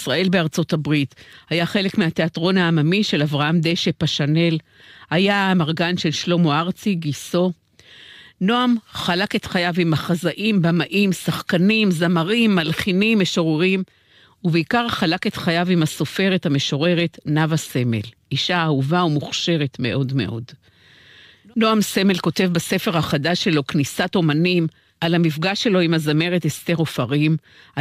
ישראל בארצות הברית, היה חלק מהתיאטרון העממי של אברהם דשא פשנל, היה המרגן של שלמה ארצי, גיסו. נועם חלק את חייו עם מחזאים, במאים, שחקנים, זמרים, מלחינים, משוררים, ובעיקר חלק את חייו עם הסופרת המשוררת נאוה סמל, אישה אהובה ומוכשרת מאוד מאוד. נועם סמל כותב בספר החדש שלו, כניסת אומנים, על המפגש שלו עם הזמרת אסתר עופרים,